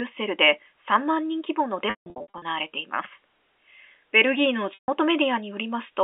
ュッセルで3万人規模のデモも行われていますベルギーの地元メディアによります